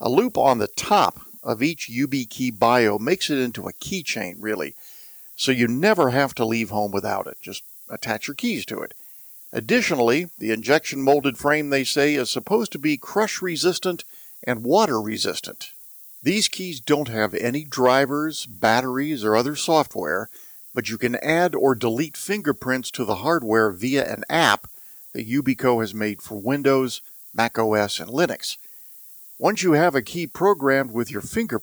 A loop on the top of each YubiKey bio makes it into a keychain, really, so you never have to leave home without it. Just attach your keys to it. Additionally, the injection molded frame, they say, is supposed to be crush resistant and water resistant. These keys don't have any drivers, batteries, or other software, but you can add or delete fingerprints to the hardware via an app that Yubico has made for Windows, Mac OS, and Linux. Once you have a key programmed with your fingerprint,